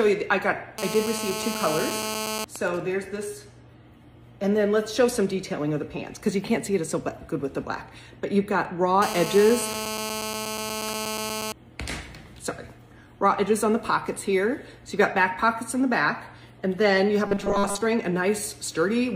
you, I got, I did receive two colors. So there's this, and then let's show some detailing of the pants because you can't see it, it's so good with the black. But you've got raw edges, sorry, raw edges on the pockets here. So you've got back pockets in the back and then you have a drawstring, a nice sturdy